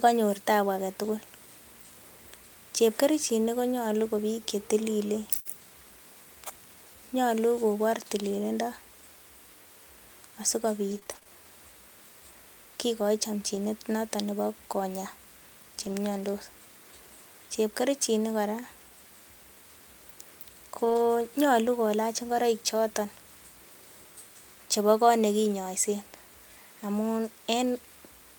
kanyor taabu age tugul. Chepkerichinik konyolu ko biik che tililen. Nyolu kobor tilindo asikobit kigoi chomchinet noton nebo konya choto chemiandos. Chepkerichinik kora konyolu kolach ngoroik choto chebo koot ne kinyoisen. Amun en